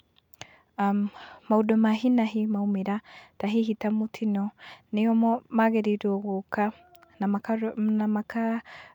maũndũ ma hi na hi maũmĩra, ta hihi ta mũtino, nĩo magĩrĩirwo gũka, na makarora,